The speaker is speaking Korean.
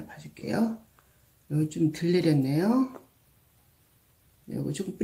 봐줄게요. 여기 좀덜 내렸네요. 요거 조금